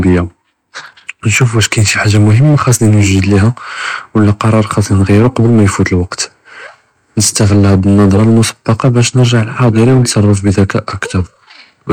בִּיַּה، נְשוּף וַאש כּנְדִיר חַאגַ'ה מֻהִמַּה חַ'אסְנִי נְוַגְּד לִיהַא ולא קְרַאר חַ'אסְנִי נְעַ׳יֶּרוּ קְבְּל מַא יִפוּת לְוַקְת، נְסְתַעְ׳ל האד נַצְרַה לִמֻסְבַּקַה בַּאש נְרְגַּע לִחַאדְ'רִי וּנְתְצַרַּף בִּדְכַּאא אַכְּתַר،